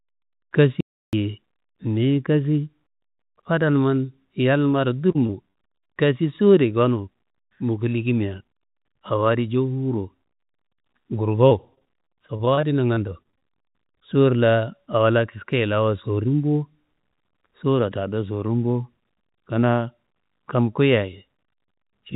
kassi mayiyei niyi kassi fadanuman yalnumaro durmu kassi sowur gonu miki likimea awo adi jewuro kurgowo, sobowu adi nangando sowur la awo la kiskeye lawa sowur bo sowurra da do sowur bo. Kanaa kam kuya